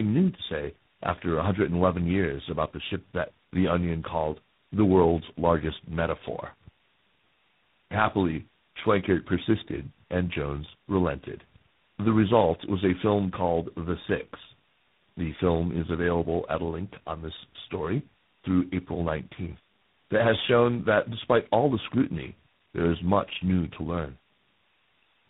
new to say after 111 years about the ship that The Onion called the world's largest metaphor. Happily, Schwankert persisted and Jones relented. The result was a film called The Six. The film is available at a link on this story through April 19th that has shown that despite all the scrutiny, there is much new to learn.